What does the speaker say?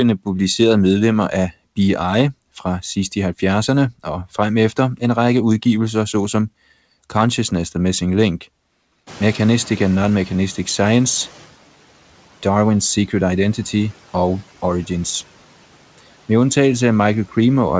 publicerede medlemmer af BI fra sidst i 70'erne og frem efter en række udgivelser såsom Consciousness the Missing Link, Mechanistic and Non-Mechanistic Science, Darwin's Secret Identity og Origins. Med undtagelse af Michael Cremo og